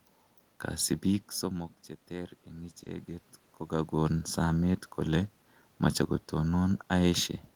kasipiik somok cheter en icheget kogagon sameet kole mache ko tunon aeshee